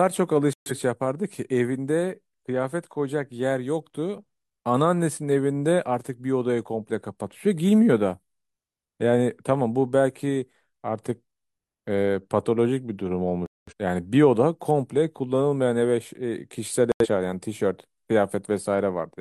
çok alışveriş yapardı ki evinde kıyafet koyacak yer yoktu. Anneannesinin evinde artık bir odayı komple kapatmış ve giymiyor da. Yani tamam bu belki artık e, patolojik bir durum olmuş. Yani bir oda komple kullanılmayan eve e, kişisel eşya yani tişört, kıyafet vesaire vardı